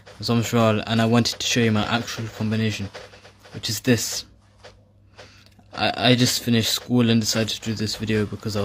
ZombsRoyale and I wanted to show you my actual combination which is this. I, I just finished school and decided to do this video because I